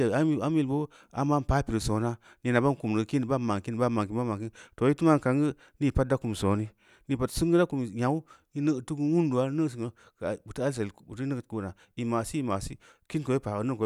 ī, am yil boo amma n paa pireu soona, neena ban kummi bam ma’n kim bam mea’n kim, bam ma’n kim, too, iteu ma’n kan geu nii pad da kum sooni, nii pad da kum singu ngau ī neu teu kun wundu neusila, bi teu alsil, bu teu neugeud ko’naa, ī ma’ sī, io